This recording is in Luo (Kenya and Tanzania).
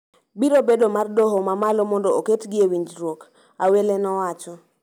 biro bedo mar Doho ma malo mondo oketgi e winjruok, Awele nowacho.